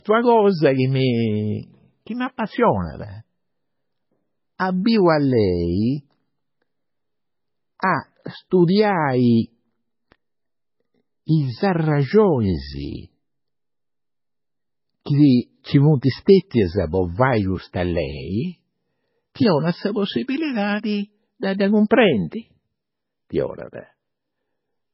una cosa chi mi chi m'apassionat. A biri una lei, a studiai is chi nci funt stetias po fai custa lei, ti onat sa possibilidadi de dda cumprendi, ti 'onat.